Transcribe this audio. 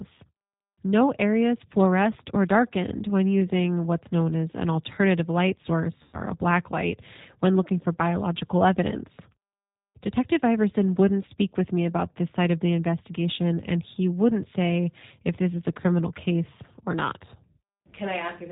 No areas fluoresced or darkened when using what's known as an alternative light source a black light when looking for biological evidence. Detective Iverson wouldn't speak with me about this side of the investigation, and he wouldn't say if this is a criminal case or not. Can I ask if